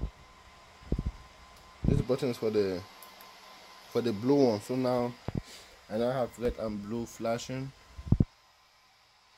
this button is for the for the blue one so now and I have red and blue flashing